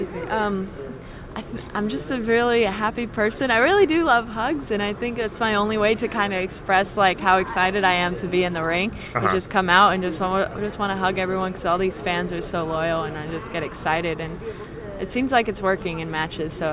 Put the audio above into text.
me. Um, I'm just a really happy person. I really do love hugs, and I think that's my only way to kind of express like how excited I am to be in the ring. Uh-huh. just come out and just want just want to hug everyone because all these fans are so loyal, and I just get excited and. It seems like it's working in matches, so